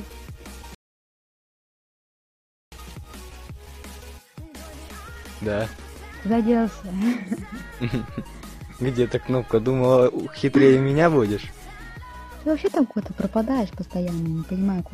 Да. Заделся. Где то кнопка? Думала, хитрее меня будешь. Ты вообще там куда-то пропадаешь постоянно, не понимаю